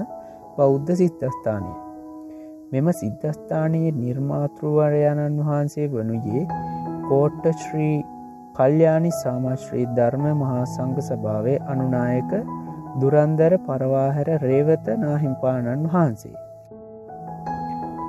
බෞද්ධ සිද්ධස්ථානය. මෙම සිද්ධස්ථානයේ නිර්මාතෘවරයාණන් වහන්සේ වනුයේ කෝට්ට ශ්‍රී කල්්‍යානි සාමාශ්‍රී ධර්ම මහා සංඝ සභාවේ අනුනායක දුරන්දර පරවාහැර රේවත නාහිම්පාණන් වහන්සේ.